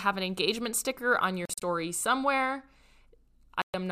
have an engagement sticker on your story somewhere. Item number